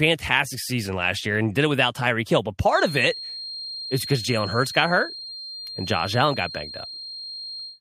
fantastic season last year and did it without Tyreek Hill. But part of it is because Jalen Hurts got hurt and Josh Allen got banged up.